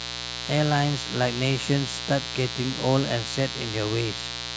airlines like nations start getting old and set in their ways